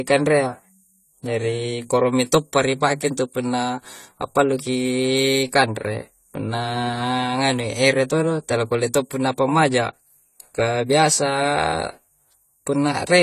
kanrea. Jari korong mintoppa ripake ntu punna appallu ki kanre. Punna nganui, ere todo'. Talakulle to' punna pammaja'. Ka biasa punna